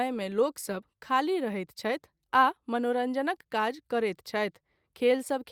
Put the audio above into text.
लोकसब खाली रहैत छथि आ मनोरञ्जनक काज करैत छथि, खेलसब